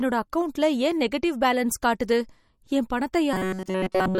என்னோட அக்கவுண்ட்ல ஏன் நெகட்டிவ் பேலன்ஸ் காட்டுது? என் பணத்தை யாராவது திருடிட்டாங்களா?